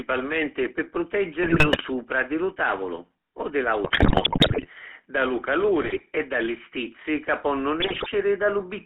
principalmenti pi pruteggiri lu supra di lu tavulu (o di l’autri mobili) da lu caluri e da li stizzi ca ponnu nesciri da lu